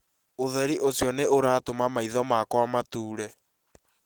ũtheri ũcio nĩ ũratũma maitho makwa matũre